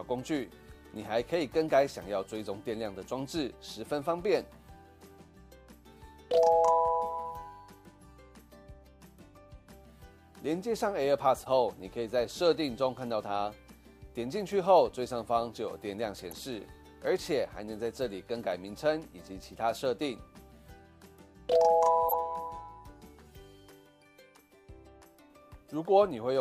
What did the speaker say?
工具，你还可以更改想要追踪电量的装置，十分方便。连接上 AirPods 后，你可以在设定中看到它。点进去后，最上方就有电量显示，而且还能在这里更改名称以及其他设定。如果你会用